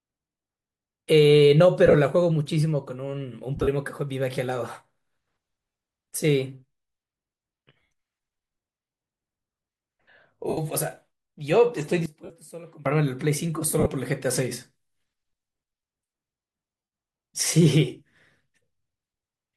Eh, no, pero la juego muchísimo con un, un primo que jue- vive aquí al lado. Sí. Uf, o sea, yo estoy dispuesto solo a comprarme el Play 5 solo por el GTA 6. Sí.